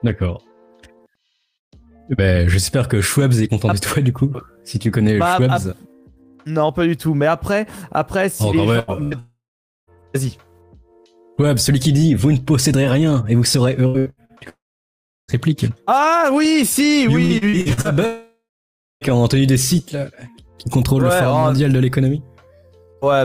D'accord. Eh ben, j'espère que Schwabs est content de toi du coup, si tu connais bah, non, pas du tout. Mais après, après, si oh, les gens me vas-y. Schwabs, celui qui dit, vous ne posséderez rien et vous serez heureux. Tu réplique Ah oui, si, oui, lui. en tenue de sites là, qui contrôle le forum mondial de l'économie. Ouais,